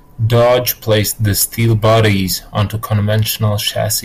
Dodge placed the steel bodies onto conventional chassis